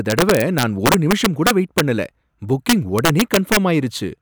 தடவ நான் ஒரு நிமிஷம் கூட வெயிட் பண்ணல. புக்கிங் உடனே கன்ஃபர்ம் ஆயிருச்சு.